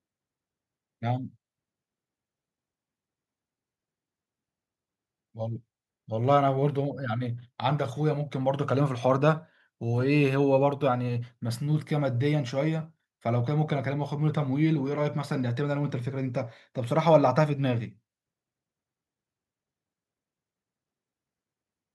وال- والله انا برضه يعني عند اخويا ممكن برضه اكلمه في الحوار ده وايه هو برضه يعني مسنود كده ماديا شويه فلو كان ممكن اكلمه واخد منه تمويل وايه رايك مثلا نعتمد انا وانت الفكره دي انت طب بصراحه ولعتها في دماغي